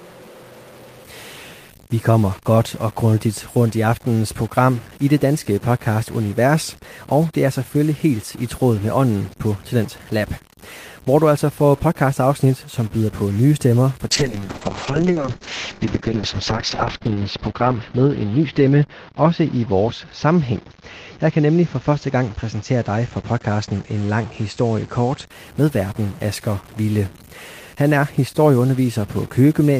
Vi kommer godt og grundigt rundt i aftenens program i det danske podcast Univers, og det er selvfølgelig helt i tråd med ånden på Talent Lab hvor du altså får podcast-afsnit, som byder på nye stemmer, fortællinger og holdninger. Vi begynder som sagt aftenens program med en ny stemme, også i vores sammenhæng. Jeg kan nemlig for første gang præsentere dig for podcasten En lang historie kort med verden Asger Ville. Han er historieunderviser på Køge Gymnasium,